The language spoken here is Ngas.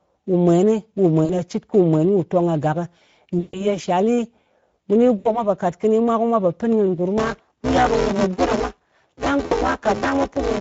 wu mwenɨ, ɓù mwen ka cɨt, ko wè mwèn kù tong kagakghɨ. shali, mu ni pò kat kɨnɨ mwa, ko mwa po pɨn kɨnɨ ngurm mwa, kɨ yal ɓe mu ròt go ɗa mwa. Ɗang go mwa kat ɗang mwa pɨn mun